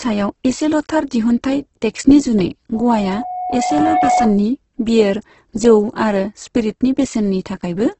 सायाव एसेल'थार दिहुन्थाइ टेक्सनि जुनै ग'वाया एसेल' बेसेननि बीयेर, जौ आरो स्पिरिटनि बेसेननि थाखायबो